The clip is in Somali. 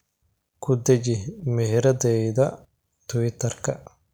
ku dheji meheraddayda twitter-ka